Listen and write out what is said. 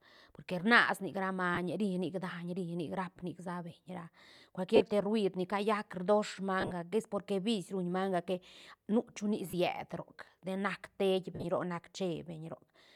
porque rnas nic ra mañe ri nic daañ ri nic raap nic sa beñ ra cualquier te ruid ni cayac rdosh manga es porque vis ruñ manga que nu chunic siet roc ten nac tebeñ roc nac che beñ roc